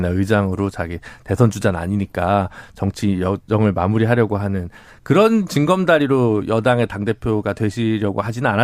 의장으로 자기 대선 주자는 아니니까 정치 여정을 마무리하려고 하는 그런 징검다리로 여당의 당대표가 되시려고 하지는